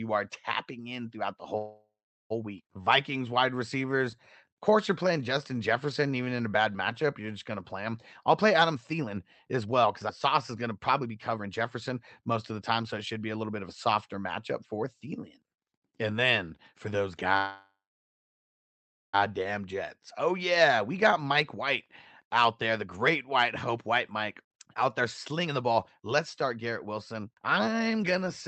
you are tapping in throughout the whole week. Vikings wide receivers of course, you're playing Justin Jefferson, even in a bad matchup. You're just going to play him. I'll play Adam Thielen as well because Sauce is going to probably be covering Jefferson most of the time. So it should be a little bit of a softer matchup for Thielen. And then for those goddamn Jets. Oh, yeah, we got Mike White out there, the great white hope, White Mike out there slinging the ball. Let's start Garrett Wilson. I'm going to